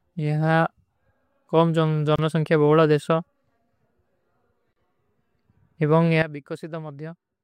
ଯହାଁ କୌମ ଜନୋଂ ସଂଖେ ବହୁଲା ଦେଶା। ଏବଂଗ ଯହାଁ ବିକ୍କୋ ସିଦ୍ଧ ମଦ୍ଯା।